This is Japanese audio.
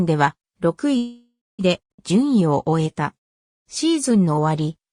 ンでは6位で順位を終えた。シーズンの終わり、